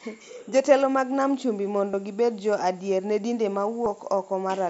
Jotelo mag nam chumbi mondo gibed jo adier ne dinde ma wuok oko mar